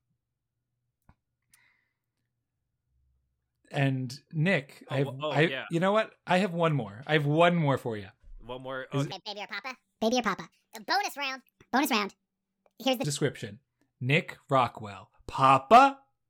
and Nick, oh, I, have, oh, I yeah. you know what? I have one more. I have one more for you. One more. Is okay, it, baby or papa? Baby or papa? A bonus round. Bonus round. Here's the description. Nick Rockwell, papa